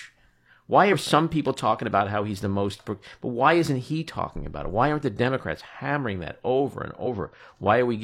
why are some people talking about how he's the most, but why isn't he talking about it? Why aren't the Democrats hammering that over and over? Why are we